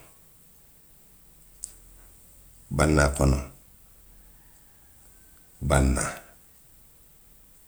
bannaa konoŋo. bannaa.